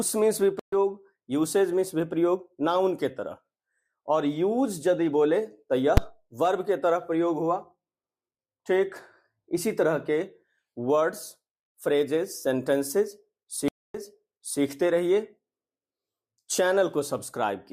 means भी प्रयोग usage means भी प्रयोग नाउन के तरह और यूज यदि बोले तो यह वर्ब के तरह प्रयोग हुआ ठीक इसी तरह के वर्ड्स फ्रेजेस सेंटेंसेस सीखते रहिए चैनल को सब्सक्राइब